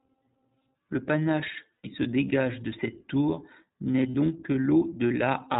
Le panache qui se dégage de cette tour n'est donc que l'eau de l'Aar.